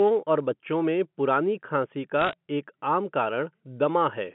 और बच्चों में पुरानी खांसी का एक आम कारण दमा है।